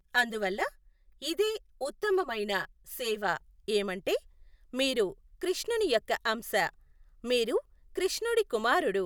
అందువల్ల ఇదే ఉత్తమమైన సేవ ఏమంటే, మీరు కృష్ణుని యొక్క అంశ, మీరు కృష్ణుడి కుమారుడు.